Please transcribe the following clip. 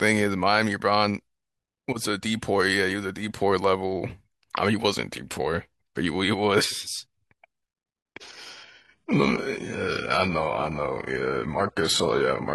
thing is Miami Brown was a deport, yeah, he was a deport level. I mean he wasn't deport, but he, he was yeah, I know, I know. Yeah, Marcus Gasol, yeah,